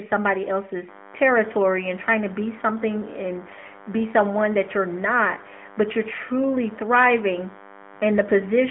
somebody else's territory and trying to be something and be someone that you're not, but you're truly thriving in the position